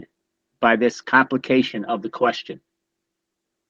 by this complication of the question.